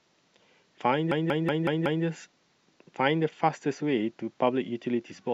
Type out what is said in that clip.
Find The fastest Way to Public Utilities Board